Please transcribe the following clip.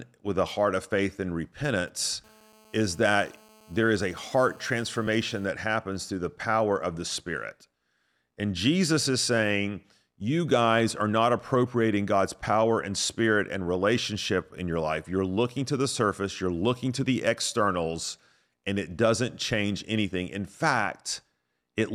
with a heart of faith and repentance is that there is a heart transformation that happens through the power of the Spirit. And Jesus is saying, you guys are not appropriating God's power and spirit and relationship in your life. You're looking to the surface, you're looking to the externals, and it doesn't change anything. In fact, it